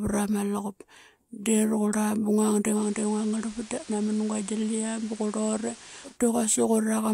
vrama luqup. De roqrla bngua de ngua ngarl vat da namn guagiliam bqrlore ut de quasik uraqama